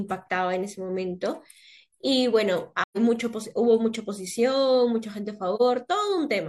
impactaba en ese momento y bueno, hay mucho, opos- hubo mucha oposición, mucha gente a favor, todo un tema.